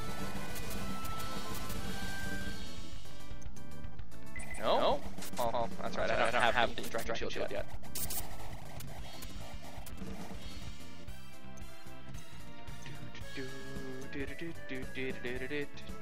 No? Oh, well, that's right, I don't have the Dragon Shield yet.